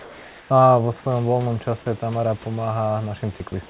No a vo svojom voľnom čase Tamara pomáha našim cyklistom.